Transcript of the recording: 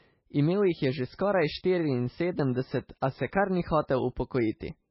Imel jih je že skoraj štiriinsedemdeset, a se kar ni hotel upokojiti.